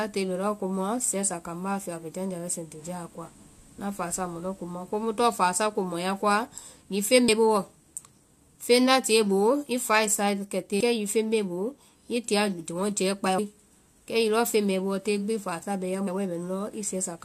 tie bɛ lɔɔ komuã, ŋna sɛɛsa kambá a fiabɔ fɛjanjáa bɛ sɛŋtiya a koa, ŋna fáasa mu lɔɔ komu, komu tɔŋ fáasa ko mɔ a koa, hiŋi feŋ i booɔ, feŋ nda tie i boo i fáasae i ta tée kɛ hiŋi feŋ bee i boo, i tia mɔ jɛe kpáa gbi. Kɛ hiŋi lɔɔ feŋ bɛ i boo tée gbi fáasa bɛ i ye amu bɔɛ bɛ i yɔ, i sɛɛsa